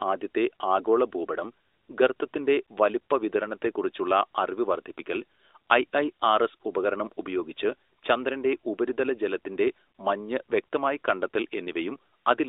ആദ്യത്തെ ആഗോള ഭൂപടം, ഗർത്തത്തിന്റെ വലുപ്പ വിതരണത്തെക്കുറിച്ചുള്ള അറിവ് വർധിപ്പിക്കൽ, ഐഐആർഎസ് ഉപകരണം ഉപയോഗിച്ച് ചന്ദ്രന്റെ ഉപരിതല ജലത്തിന്റെ മഞ്ഞ് വ്യക്തമായി കണ്ടെത്തൽ എന്നിവയും